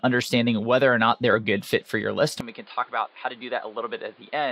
understanding whether or not they're a good fit for your list. And we can talk about how to do that a little bit at the end.